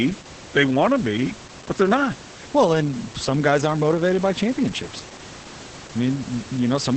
be, they want to be, but they're not. Well, and some guys aren't motivated by championships. I mean, you know, some